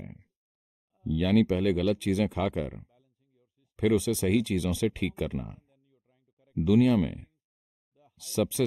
है यानी पहले गलत चीजें खाकर फिर उसे सही चीजों से ठीक करना दुनिया में सबसे